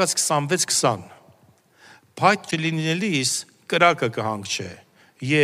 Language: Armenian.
26:20։ Փայտ չլինելիս կրակը կհանգչե